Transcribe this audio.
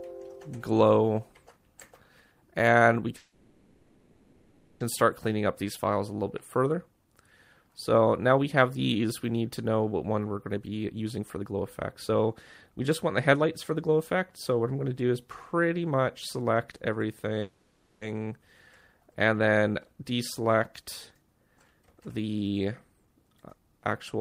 glow and we can start cleaning up these files a little bit further so now we have these we need to know what one we're going to be using for the glow effect so we just want the headlights for the glow effect. So what I'm going to do is pretty much select everything and then deselect the actual